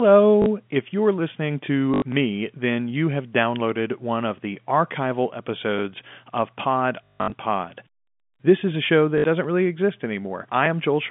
Hello! If you're listening to me, then you have downloaded one of the archival episodes of Pod on Pod. This is a show that doesn't really exist anymore. I am Joel